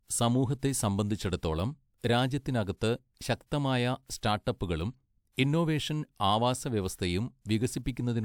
സമൂഹത്തെ സംബന്ധിച്ചിടത്തോളം രാജ്യത്തിനകത്ത് ശക്തമായ സ്റ്റാട്ടപ്പുകളും ഇന്നൊവേഷൻ ആവാസവ്യവസ്ഥയും വികസിപ്പിക്കുന്നതിനുള്ള